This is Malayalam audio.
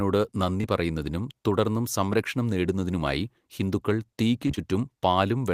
നന്ദി പറയുന്നതിനും തുടർന്നും സംരക്ഷണം തേടുന്നതിനുമായി, ഹിന്ദുക്കൾ തീയ്ക്ക് ചുറ്റും പാലും